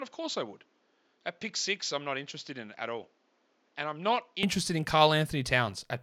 of course I would. At pick six, I'm not interested in at all. And I'm not interested in Karl-Anthony Towns at